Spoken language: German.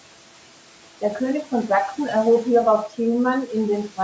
Der König von Sachsen erhob hierauf Thielmann in den